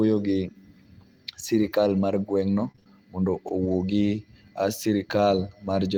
wuoyo gi sirkal mar gweng' no mondo owuo gi sirkal mar